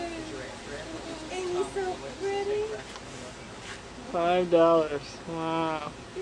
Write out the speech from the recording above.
Five dollars. Wow.